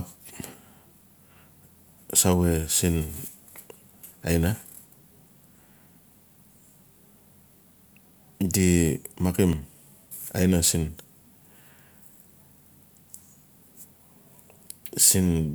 save siin aina. di malim aina siin-siin